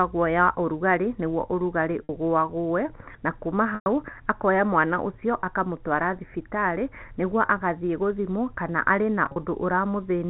ya ũrugarĩ, nĩ guo ũrugarĩ ũgũagũe, na kuma hau, akoya mwana ũcio akamũtwara thibitari, nĩ guo agathiĩ gũthimwo kana arĩ na ũndũ ũramũthĩnia,